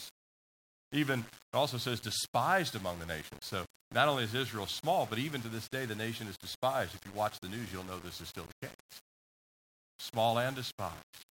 Even, it also says despised among the nations. So not only is Israel small, but even to this day, the nation is despised. If you watch the news, you'll know this is still the case. Small and despised.